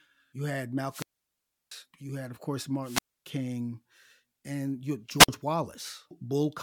you had Malcolm you had, of course, Martin King, and you, George Wallace, Bull